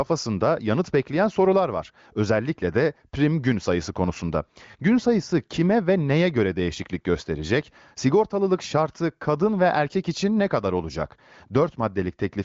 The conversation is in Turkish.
kafasında yanıt bekleyen sorular var. Özellikle de prim gün sayısı konusunda. Gün sayısı kime ve neye göre değişiklik gösterecek? Sigortalılık şartı kadın ve erkek için ne kadar olacak? 4 maddelik teklifin